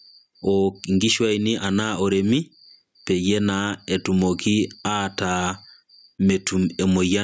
ook inkishu ainei ashu oremi, peyie naa etumoki ataa metum emoyian?''